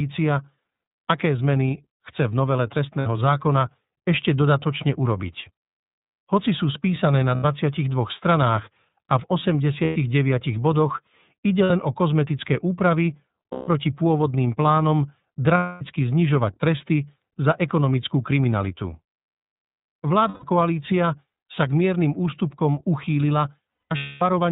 koalícia, aké zmeny chce v novele trestného zákona ešte dodatočne urobiť. Hoci sú spísané na 22 stranách a v 89 bodoch, ide len o kozmetické úpravy oproti pôvodným plánom drasticky znižovať tresty za ekonomickú kriminalitu. Vládna koalícia sa k miernym ústupkom uchýlila až po varovaniach